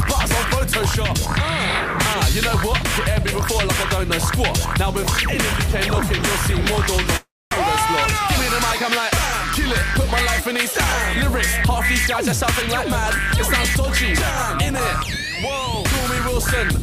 bars on Photoshop ah, ah, you know what? You aired me before like I don't know squat Now with it if you came looking You'll see more doors on photos lot Give me the mic, I'm like Kill it, put my life in these lyrics Half these guys are something like mad It's not